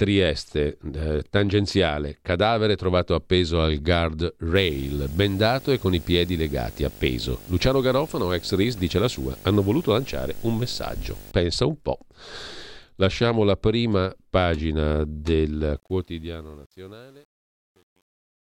Trieste, eh, tangenziale, cadavere trovato appeso al guard rail, bendato e con i piedi legati appeso. Luciano Garofano, ex RIS, dice la sua, hanno voluto lanciare un messaggio. Pensa un po'. Lasciamo la prima pagina del quotidiano nazionale c'è il finto suicidio,